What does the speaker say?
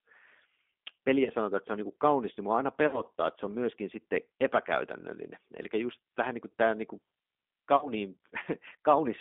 peliä sanotaan, että se on niin kuin kaunis, niin mua aina pelottaa, että se on myöskin sitten epäkäytännöllinen. Eli just vähän niin kuin tämä niin kuin kauniin, kaunis